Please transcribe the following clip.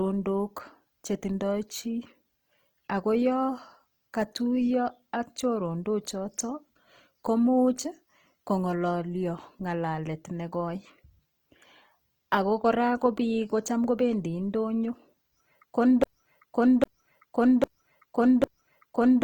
chorondok chetindoi chi ako yo katuiyo ak chorondochoto komuuch kong'ololyo ng'alalet negoi ako kora ko biik kocham kobendi ndonyo ko